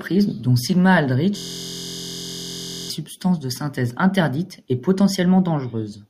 entreprises, dont Sigma-Aldrich, substances de synthèse interdites et potentiellement dangereuses.